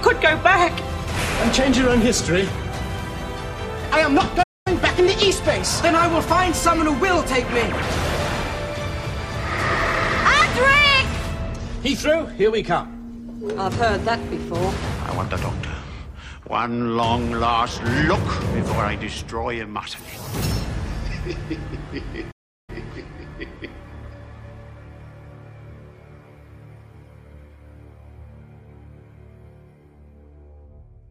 could go back. And change your own history. I am not going back into E-Space. Then I will find someone who will take me. Adric! He through? Here we come. I've heard that before. I want the Doctor. One long last look before I destroy him utterly.